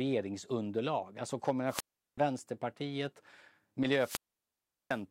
regeringsunderlag. Alltså kombinationen Vänsterpartiet,